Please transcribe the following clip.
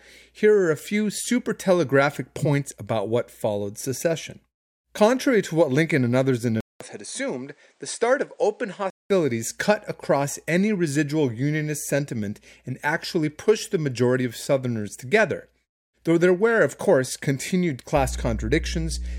here are a few super telegraphic points about what followed secession. Contrary to what Lincoln and others in the North had assumed, the start of open hostilities cut across any residual Unionist sentiment and actually pushed the majority of Southerners together. Though there were, of course, continued class contradictions,